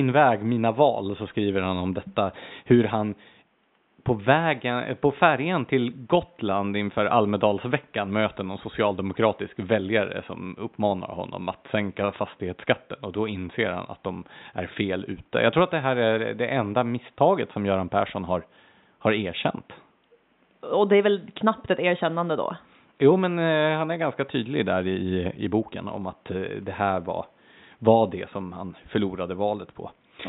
väg, mina val så skriver han om detta. Hur han på, vägen, eh, på färjan till Gotland inför Almedalsveckan möter någon socialdemokratisk väljare som uppmanar honom att sänka fastighetsskatten och då inser han att de är fel ute. Jag tror att det här är det enda misstaget som Göran Persson har, har erkänt. Och det är väl knappt ett erkännande då? Jo, men eh, han är ganska tydlig där i, i boken om att eh, det här var, var det som han förlorade valet på.